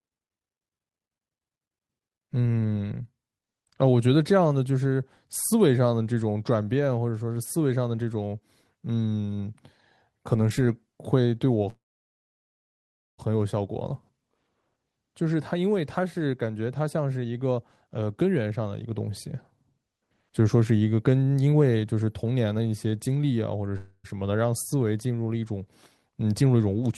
嗯，啊，我觉得这样的就是思维上的这种转变，或者说是思维上的这种，嗯，可能是会对我很有效果了。就是它，因为它是感觉它像是一个呃根源上的一个东西，就是说是一个跟因为就是童年的一些经历啊或者什么的，让思维进入了一种嗯进入了一种误